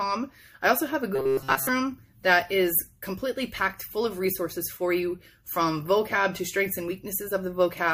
I also have a Google Classroom that is completely packed full of resources for you from vocab to strengths and weaknesses of the vocab